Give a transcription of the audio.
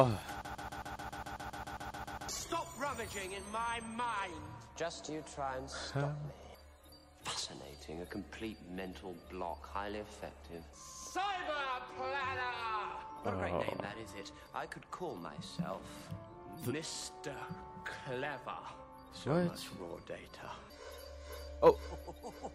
Oh. Stop ravaging in my mind! Just you try and stop me. Fascinating, a complete mental block, highly effective. Cyber Planner! What a great oh. name that is it. I could call myself Mr. Clever. So what? much raw data. Oh!